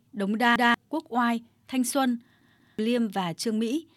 Đống Đa, Quốc Oai, Thanh Xuân, Bắc Từ Liêm và Trương Mỹ.